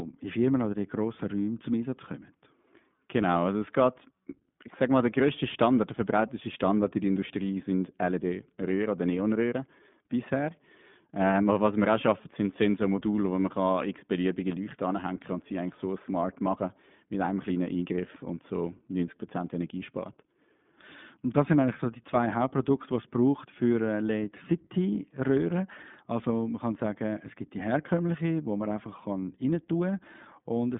die in Firmen oder in grossen Räumen zum Einsatz kommen. Genau, also es geht, ich sage mal, der größte Standard, der verbreiteste Standard in der Industrie sind LED-Röhren oder Neonröhren bisher. Ähm, aber was wir auch schaffen, sind Sensormodule, wo man kann x beliebige Leuchte anhängen kann und sie eigentlich so smart machen mit einem kleinen Eingriff und so 90% Energie spart. Und das sind eigentlich so die zwei Hauptprodukte, die es braucht für eine äh, led city Röhren. Also man kann sagen, es gibt die herkömmliche, wo man einfach kann rein tun kann und es